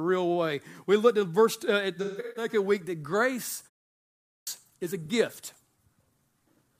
real way. We looked at, verse, uh, at the second week that grace us is a gift.